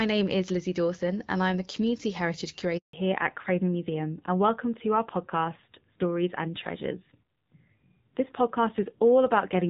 name is Lizzie Dawson, and I'm the Community Heritage Curator here at Craven Museum, and welcome to our podcast, Stories and Treasures. This podcast is all about getting